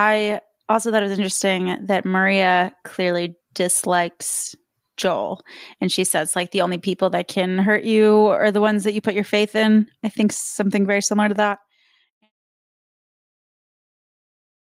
I also thought it was interesting that Maria clearly dislikes Joel. And she says, like, the only people that can hurt you are the ones that you put your faith in. I think something very similar to that. And, but again, I just feel like there's a lot, there's a lot of